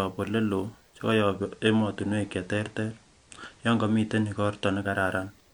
ole loo chekoyob emotinwek cheterter yon komii igorto nekarakan